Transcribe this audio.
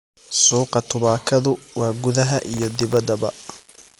Suuqa tubaakadu waa gudaha iyo dibaddaba.